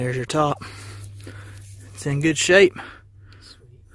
There's your top. It's in good shape.